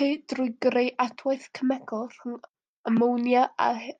drwy greu adwaith cemegol rhwng amonia a